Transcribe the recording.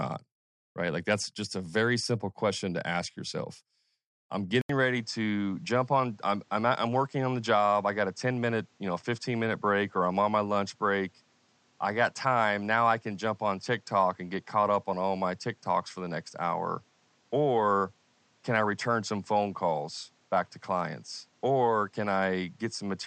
not? right? Like that's just a very simple question to ask yourself. I'm getting ready to jump on. I'm I'm, I'm working on the job. I got a 10 minute, you know, 15 minute break, or I'm on my lunch break. I got time now. I can jump on TikTok and get caught up on all my TikToks for the next hour, or can I return some phone calls back to clients, or can I get some